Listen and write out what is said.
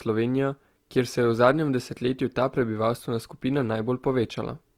Slovenija, kjer se je v zadnjem desetletju ta prebivalstvena skupina najbolj povečala.